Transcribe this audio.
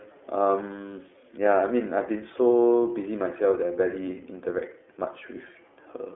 um ya I mean I've been so busy myself that I barely interact much with her